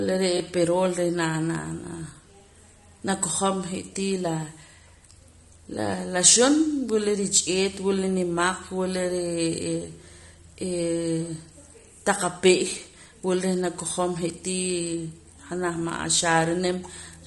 wula re' perool reh na naa nakojom je'tii la laa xun wila rich'eet wula nimaq wula re'ee eeh taq api'y wula reh nakojom je'tii janaj ma' axaara nim